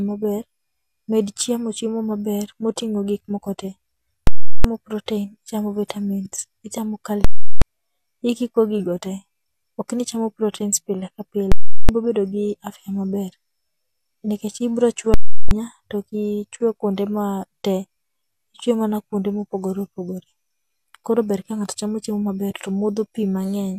maber, med chamo chiemo maber moting'o gik moko te. Ichamo protenis, ichamo vitamins, ichamo calcium. Ikiko gigo te, okni ichamo proteins pile ka pile. Okibobedo gi afya maber, nikech ibro chwe ahinya, toki chweyo kuonde te, ichwe mana kuonde mopogore opogore. Koro ber ka ng'ato chamo chiemo maber to modho pi maber.